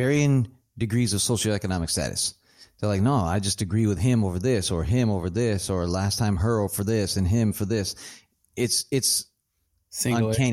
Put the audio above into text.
varying degrees of socioeconomic status. They're like, no, I just agree with him over this or him over this or last time her over this and him for this. It's, it's Single uncanny.